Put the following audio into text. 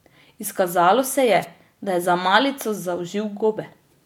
Izkazalo se je, da je za malico zaužil gobe.